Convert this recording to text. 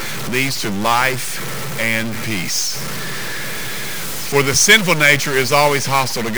leads to life and peace. For the sinful nature is always hostile to